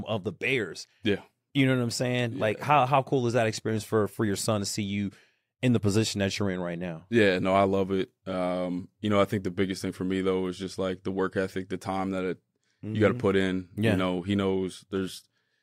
of the Bears. Yeah. You know what I'm saying? Yeah. Like, how how cool is that experience for for your son to see you? In the position that you're in right now. Yeah, no, I love it. Um, you know, I think the biggest thing for me though is just like the work ethic, the time that it, mm-hmm. you got to put in. Yeah. You know, he knows there's